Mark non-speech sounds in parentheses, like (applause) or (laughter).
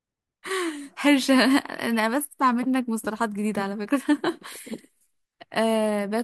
حرشة (laughs) أنا بس بسمع منك مصطلحات جديدة على فكرة (laughs) آه باكل